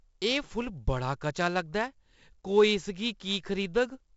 एह् फुल्ल बड़ा कचा लगदा ऐ। कोई इसगी की खरीदग?